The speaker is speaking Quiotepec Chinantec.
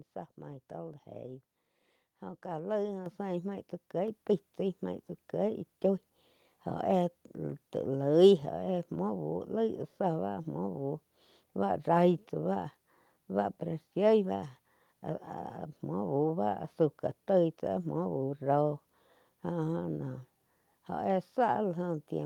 zá maig tó lá eig jó ká laig joh zein maig tsá kieg pai tsai maig kieg choi jóh éh taig loi óh éh muo bu laig záh bá muo buh bá rai tsá báh, báh presión báh áh-áh muo buh azúcar toi tsá muo buh róh joh-joh noh óh éh záh áh la joh tiempo